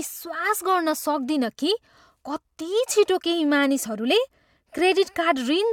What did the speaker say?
विश्वास गर्न सक्दिनँ कि कति छिटो केही मानिसहरूले क्रेडिट कार्ड ऋण